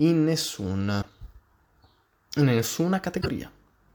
in nessun in nessuna categoria.